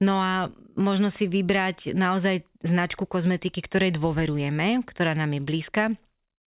No a možno si vybrať naozaj značku kozmetiky, ktorej dôverujeme, ktorá nám je blízka